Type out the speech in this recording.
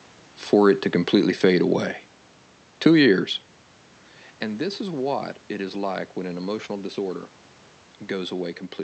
for it to completely fade away. Two years. And this is what it is like when an emotional disorder goes away completely.